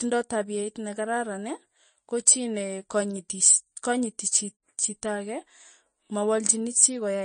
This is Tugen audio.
tindoi tapiet ne kararan ii, ko chii ne kanyitis kanyiti chit chito ake, mawalchini chii